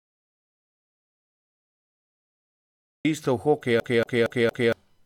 hokejistov hokeja